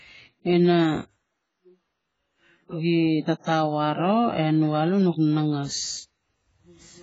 ina gi tatau aro e nuk ngangas